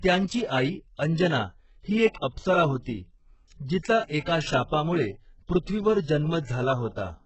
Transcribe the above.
त्यांची आई अंजना ही एक अप्सरा होती, जिचा एका शापामुळे पृथ्वीवर जन्म झाला होता.